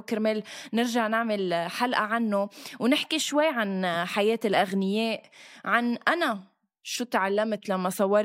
كرمال نرجع نعمل حلقة عنه ونحكي شوي عن حياة الأغنياء عن أنا شو تعلمت لما صورت